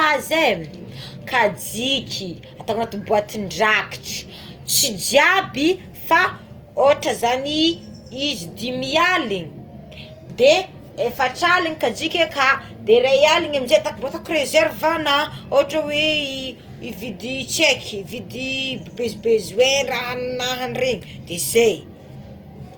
azy é kajiky atao anaty boatindrakitra tsy jiaby fa ohatra zagny izy dimy aligny de efatr'aligna kajiko aka de ray aligna amizay mbô ataoko reserva ana oatra oe ividy tsy aiko ividy besbesoin raha nahandregny de zay.